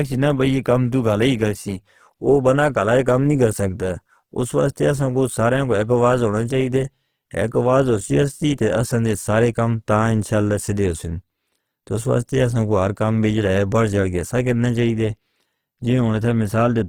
آگسنا بھی کام تو کالی کرسیں، وہ بنا کالی کام نہیں کرسکتا۔ اس واسطے اسان کو سارے کو ایک آواز ہونچاہیدے، ایک آواز اسی ہستی تے اسان دے سارے کام تاں انشاءاللہ سیدھے ہونچاہیدے۔ اس واسطے اسان کو ہر کام بھیج رہا ہے، بڑھ جاگیا ساکرنا چاہیے جی۔ ہونتا مثال دے